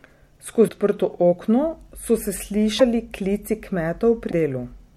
Skozi odprto okno so se slišali klici kmetov delu.